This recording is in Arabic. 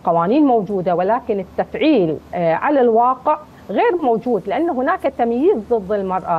والقوانين موجودة ولكن التفعيل آه، على الواقع غير موجود لأن هناك تمييز ضد المرأة